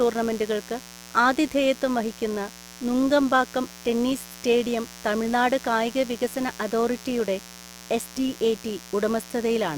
ടൂർണമെന്റുകൾക്ക് ആതിഥേയത്വം വഹിക്കുന്ന Nungambakkam tennis stadium Tamil Nadu കായിക വികസന അതോറിടിയുടെ (എസ് ഡി എ ടി) ഉടമസ്ഥതയിലാണ്.